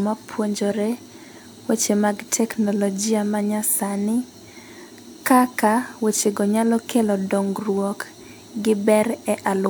mapuonjore weche mag teknolojia ma nyasani kaka wechego nyalo kelo dongruok gi ber e